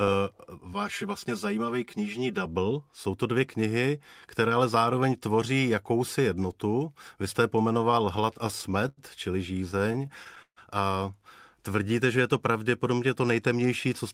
váš vlastně zajímavý knižní double. Jsou to dvě knihy, které ale zároveň tvoří jakousi jednotu. Vy jste je pomenoval Hlad a smet, čili žízeň. A Tvrdíte, že je to pravděpodobně to nejtemnější, co